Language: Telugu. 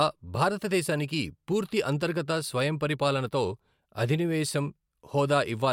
భారతదేశానికి పూర్తి అంతర్గత స్వయంపరిపాలనతో అధినివేశం హోదా